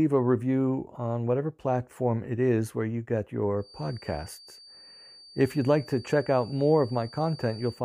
leave a review on whatever platform it is where you get your podcasts. If you'd like to check out more of my content, you'll